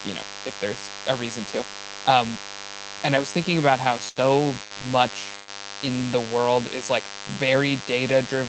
you know, if there's a reason to. Um, and I was thinking about how so much in the world is like very data driven